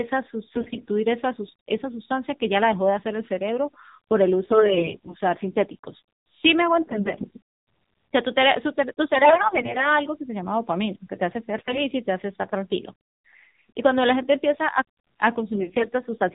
esa, sustituir esa, esa sustancia que ya la dejó de hacer el cerebro por el uso de usar sintéticos. Sí me hago entender. O sea, tu, tu cerebro genera algo que se llama dopamina, que te hace ser feliz y te hace estar tranquilo. Y cuando la gente empieza a, a consumir ciertas sustancias,